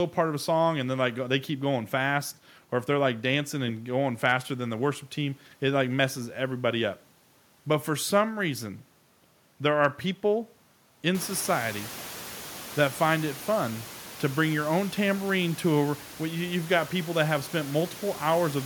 part of a song and then like go, they keep going fast or if they're like dancing and going faster than the worship team it like messes everybody up but for some reason there are people in society that find it fun to bring your own tambourine to a you've got people that have spent multiple hours of